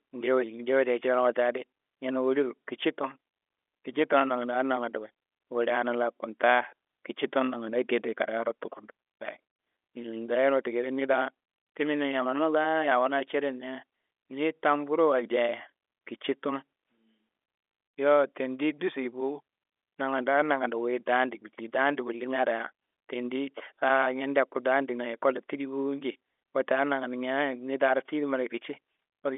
njowodi, njowodia curon wote adi, ñene woliro kici tunu, kici tunu nangando adi nangando, woliana laa kuntaa kici tunu nangando, ekedo kadaaro tukundo, dayi dayiyer, wote gede ni daa, timina ye yamanumma ngaayo awo laa cede ñia, ni tamburo waljaye kici tunu. Yowo, tandiyi dusei bo nangando, adi nangando wuyi dandi wulliyi, dandi wullimia daa tandiyi ahaa ñenedea ku dandina ekollo tidi bo njei, wote adi nagando ñenea ni daaro tiyinummaro kici, wote